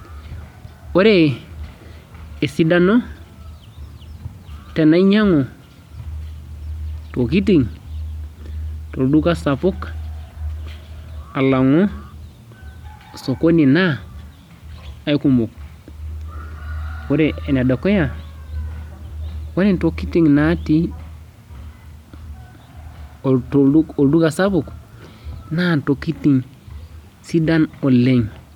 Ore esidano tenainyangu ntokitin tolduka sapuk alangu osokoni na aikumok ore enedukuya na ore ntokitin natii olduka sapuk na ntokitin sidain oleng